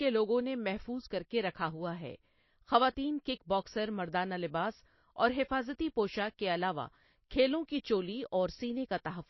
کے لوگوں نے محفوظ کر کے رکھا ہوا ہے خواتین کک باکسر مردانہ لباس اور حفاظتی پوشاک کے علاوہ کھیلوں کی چولی اور سینے کا تحفظ